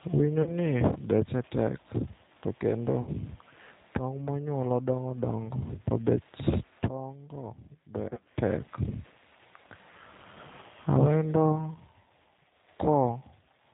Winyoni beche tek tokendo tong' monyuolo dongodongo to bech tong'go be tek. Awendo